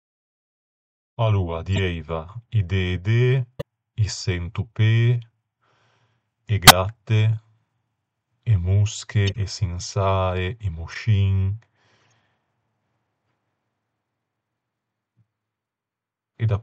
Aloa, dieiva i dëdê, i çentopê, e gatte, e mosche, e çinsae, i moscin... E